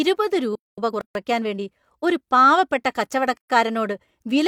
ഇരുപത് രൂപ കുറയ്ക്കാൻ വേണ്ടി ഒരു പാവപ്പെട്ട കച്ചവടക്കാരനോട്